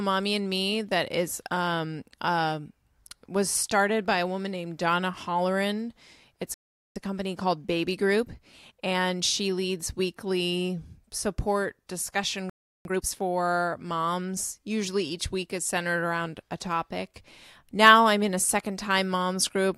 Mommy and Me that is um, uh, was started by a woman named Donna Holloran. It's a company called Baby Group, and she leads weekly support discussion groups for moms. Usually, each week is centered around a topic. Now I'm in a second time moms group,